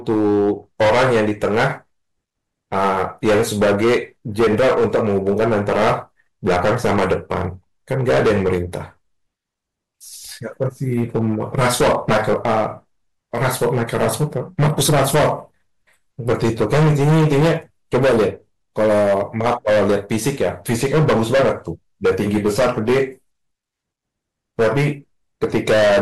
butuh orang yang di tengah ah, yang sebagai jenderal untuk menghubungkan antara belakang sama depan. Kan nggak ada yang merintah. Berarti pem Rashford, Michael, ah, Rashford, Michael Rashford, Marcus Rashford. Seperti itu kan intinya intinya coba lihat. Kalau maaf kalau lihat fisik ya, fisiknya bagus banget tuh. Udah tinggi besar gede, tapi ketika